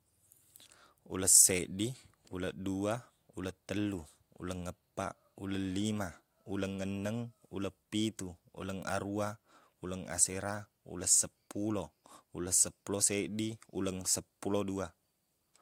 Ulesseddi uleddua ulettellu ulengngeppaq ulellima ulengngenneng uleppitu uleng aruwa uleng asera ulesseppulo ulesseppulo seddi uleng seppulo dua